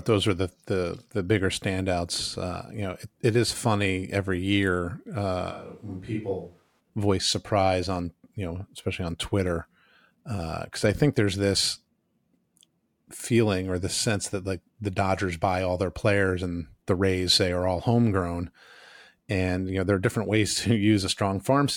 those are the the, the bigger standouts. Uh, you know, it, it is funny every year uh, when people voice surprise on you know, especially on Twitter, because uh, I think there's this feeling or the sense that like the Dodgers buy all their players and the Rays say are all homegrown. And you know there are different ways to use a strong farm